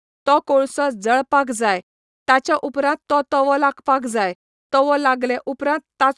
तो कोळसो जळपाक जाय, ताच्या उपरांत तो तवो लागपाक जाय, तवो लागले उपरांत ताचो